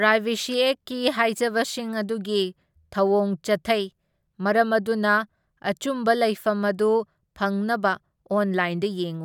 Privacy ꯑꯦꯛꯠꯀꯤ ꯍꯥꯏꯖꯕꯁꯤꯡ ꯑꯗꯨꯒꯤ ꯊꯧꯑꯣꯡ ꯆꯠꯊꯩ, ꯃꯔꯝ ꯑꯗꯨꯅ ꯑꯆꯨꯝꯕ ꯂꯩꯐꯝ ꯑꯗꯨ ꯐꯪꯅꯕ ꯑꯣꯟꯂꯥꯏꯟꯗ ꯌꯦꯡꯎ꯫